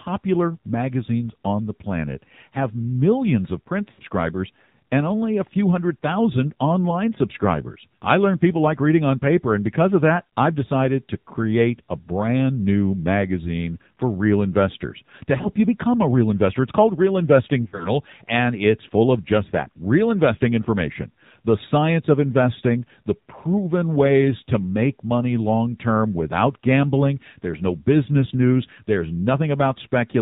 popular magazines on the planet have millions of print subscribers and only a few hundred thousand online subscribers. I learned people like reading on paper, and because of that, I've decided to create a brand new magazine for real investors to help you become a real investor. It's called Real Investing Journal, and it's full of just that real investing information, the science of investing, the proven ways to make money long term without gambling. There's no business news, there's nothing about speculating,